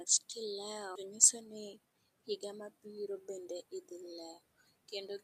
kilewo nyiso ni higa mabiro bende idhi lewo kendo